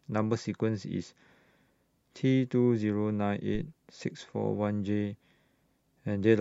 Number sequence IS T two Zero nine eight six four one J and Date